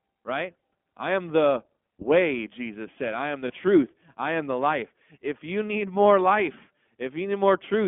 right i am the way jesus said i am the truth i am the life if you need more life if you need more truth